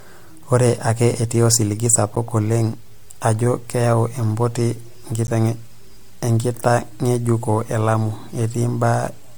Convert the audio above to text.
Oree ake etii osiligi sapuk oleng ajoo keyau empoti enkitangejuko e Lamu, etii imbaa